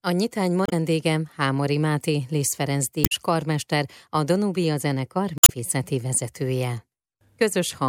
A nyitány mai vendégem Hámori Máté, Lész Ferenc díjas karmester, a Danubia zenekar művészeti vezetője. Közös